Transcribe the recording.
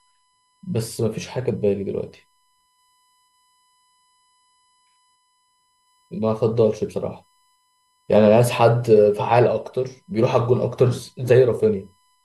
بس مفيش حاجه في بالي دلوقتي ما افضلش بصراحه يعني انا عايز حد فعال اكتر بيروح على الجون اكتر زي رافينيا